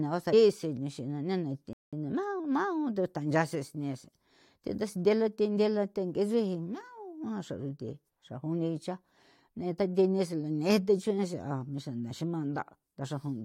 na na asa ye se nexen nana nena na mau mau nduthanyase nese thi nthi thindiala thi thindiala thi ngise'e mau a xra ruthee xra junde icha me tha nthese la nee the chue'e xra a xena xi mantha'a ntha xra jundai